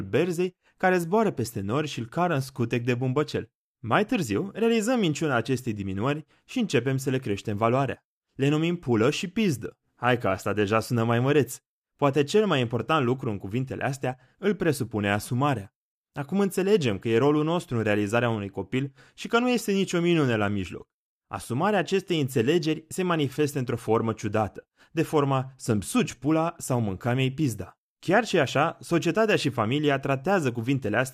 berzei care zboară peste nori și îl cară în scutec de bumbăcel. Mai târziu, realizăm minciuna acestei diminuări și începem să le creștem valoarea. Le numim pulă și pizdă. Hai că asta deja sună mai măreț. Poate cel mai important lucru în cuvintele astea îl presupune asumarea. Acum înțelegem că e rolul nostru în realizarea unui copil și că nu este nicio minune la mijloc. Asumarea acestei înțelegeri se manifestă într-o formă ciudată, de forma să-mi suci pula sau mânca mi pizda. Chiar și așa, societatea și familia tratează cuvintele astea